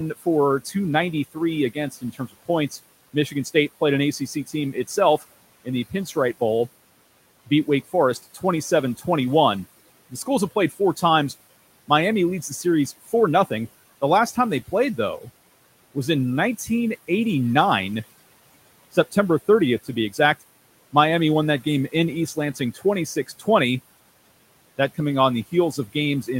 for 293 against in terms of points. Michigan State played an ACC team itself in the Pinstripe Bowl, beat Wake Forest 27 21. The schools have played four times. Miami leads the series 4 0. The last time they played, though, was in 1989 September 30th to be exact, Miami won that game in East Lansing 26 20. That coming on the heels of games in